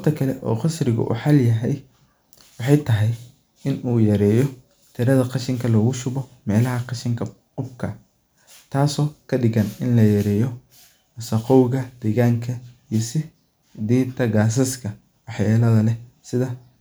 casrigu waxee lamiid tahay in u yareyo welaha qashinka lagu shubo, taso kadigan in ladereyo wasaqoyinka dinta gasaska wax yaladha leh sitha